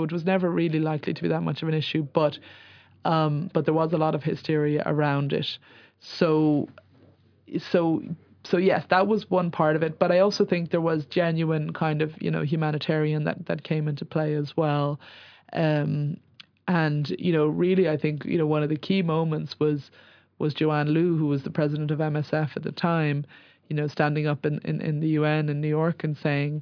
it was never really likely to be that much of an issue, but um, but there was a lot of hysteria around it. So so so yes, that was one part of it. But I also think there was genuine kind of you know humanitarian that that came into play as well. Um, and you know, really, I think you know one of the key moments was was Joanne Liu, who was the president of MSF at the time, you know, standing up in, in, in the UN in New York and saying,